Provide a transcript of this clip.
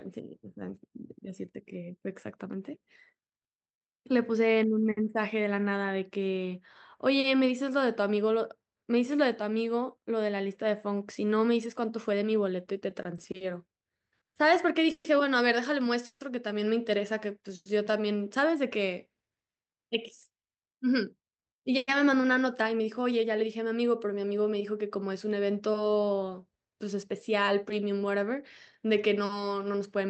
enseñ- para decirte qué fue exactamente. Le puse en un mensaje de la nada de que, oye, me dices lo de tu amigo, lo- me dices lo de tu amigo, lo de la lista de funk. Si no, me dices cuánto fue de mi boleto y te transfiero. ¿Sabes por qué dije, bueno, a ver, déjale muestro que también me interesa, que pues yo también, ¿sabes de que X. Ujú. Y ya me mandó una nota y me dijo, oye, ya le dije a mi amigo, pero mi amigo me dijo que como es un evento pues especial, premium, whatever, de que no, no nos puede